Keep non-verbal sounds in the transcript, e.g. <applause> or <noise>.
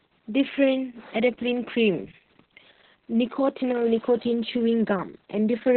Differin Adapalene Cream <noise> Nicotinell Nicotine Chewing Gum and Differin